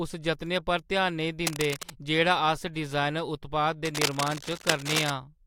उस जतनै पर ध्यान नेईं दिंदे जेह्ड़ा अस डिजाइनर उत्पाद दे निर्माण च करने आं।